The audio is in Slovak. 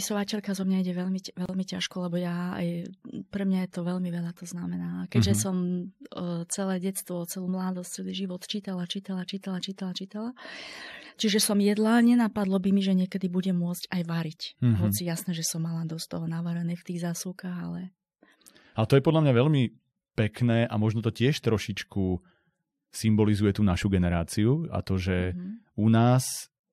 spisovateľka zo mňa ide veľmi, veľmi ťažko, lebo ja, aj, pre mňa je to veľmi veľa, to znamená. Keďže uh-huh. som uh, celé celé detstvo, celú mládosť, celý život čítala, čítala, čítala, čítala, čítala. Čiže som jedla, nenapadlo by mi, že niekedy budem môcť aj variť. Mm-hmm. Hoci jasné, že som mala dosť toho navarené v tých zásuvkách, ale... Ale to je podľa mňa veľmi pekné a možno to tiež trošičku symbolizuje tú našu generáciu a to, že mm-hmm. u nás